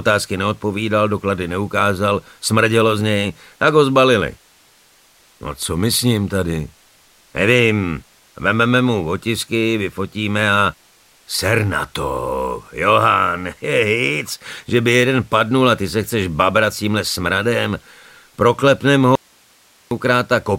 otázky neodpovídal, doklady neukázal, smrdělo z něj, tak ho zbalili. No co my s ním tady? Nevím, Vememe mu otisky, vyfotíme a... Ser na to, Johan, je hic, že by jeden padnul a ty se chceš babrat tímhle smradem. Proklepnem ho, neukráta,